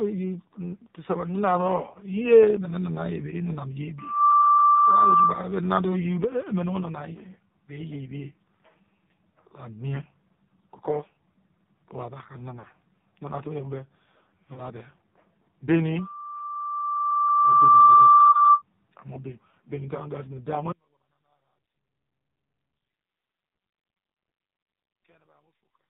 yei keme dese were nana ro inye mene nana be yei be tuaro otu gba ro ba nana do mene yei be o mene nana a, be yei be mire mien koko wo ba ke nana nana timi ebe blu abe bami mu bani mu ro ama baini baini ka ka timi dau mo yein a ba amarea timi kine ba mo foca